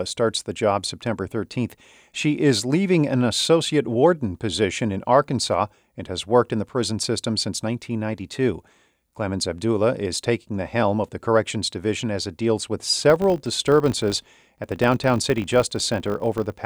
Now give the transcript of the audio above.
starts the job September 13th. She is leaving an associate warden position in Arkansas and has worked in the prison system since 1992. Clemons Abdullah is taking the helm of the Corrections Division as it deals with several disturbances at the Downtown City Justice Center over the